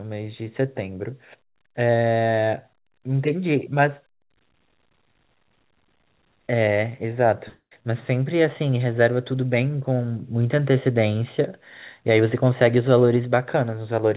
mês de setembro. É... Entendi, mas É, exato. Mas sempre assim, reserva tudo bem com muita antecedência. E aí você consegue os valores bacanas, os valores